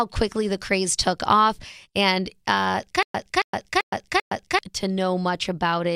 quickly the craze took off and uh, kind to know much about it